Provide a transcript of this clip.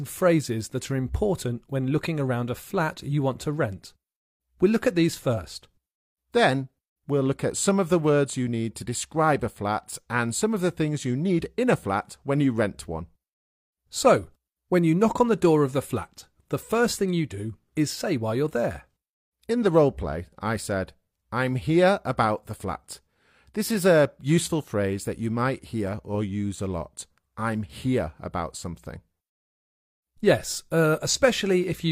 and phrases that are important when looking around a flat you want to rent. We'll look at these first. Then, we'll look at some of the words you need to describe a flat and some of the things you need in a flat when you rent one. So, when you knock on the door of the flat, the first thing you do is say why you're there. In the role play, I said, I'm here about the flat. This is a useful phrase that you might hear or use a lot. I'm here about something. Yes, uh, especially if